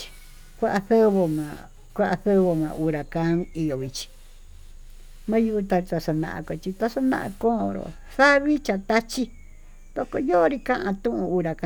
kua xenguu ma'a kua xenguo uracan ihó vichí mayuu tata xa'a na'á konró xavicha tachí tokoñonrí kantu uu unracán